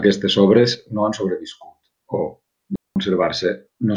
d'aquestes obres no han sobreviscut o, conservar-se, no